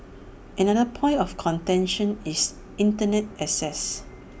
another point of contention is Internet access